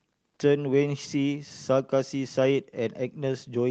Chen Wen Hsi Sarkasi Said and Agnes